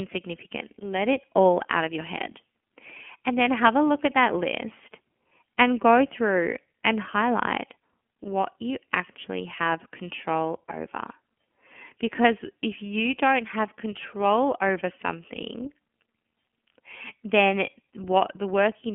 insignificant. Let it all out of your head. And then have a look at that list and go through and highlight what you actually have control over. Because if you don't have control over something, then what the work you